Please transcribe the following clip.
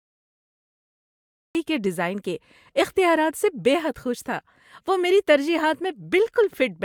کے ڈیزائن کے اختیارات سے بے حد خوش تھا۔ وہ میری ترجیحات میں بالکل فٹ